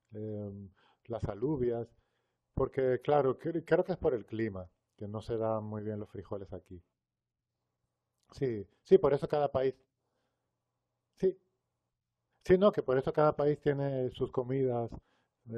em, las alubias, porque, claro, cre- creo que es por el clima, que no se dan muy bien los frijoles aquí. Sí, sí, por eso cada país, sí, sí, no, que por eso cada país tiene sus comidas